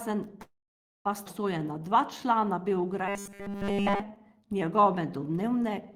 kazen pa sta obsojena dva člana beograjske veje njegove domnevne